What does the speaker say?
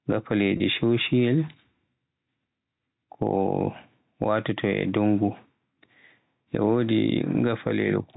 ngafale ko wiyeete shocoyel ko watoto e dungu e wodi ngafalere